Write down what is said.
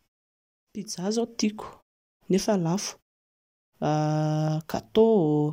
Pizza izao tiako nefa lafo, gâteau